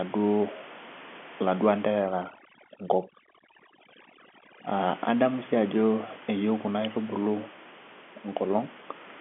kulo anderera enkop adamu si ajo nkaitubulu enkolong